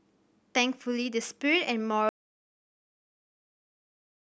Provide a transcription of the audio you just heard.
thankfully the spirit and morale